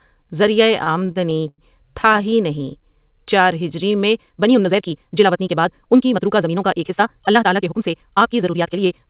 ذریعۂ آمدنی تھا ہی نہیں چار ہجری میں بنی النضیر کی جلا وطنی کے بعد ان کی متروکہ زمینوں کا ایک حصہ اللہ تعالٰیٰ کے حکم سے آپ کی ضروریات کے لیے مخصوص کر دیا گیا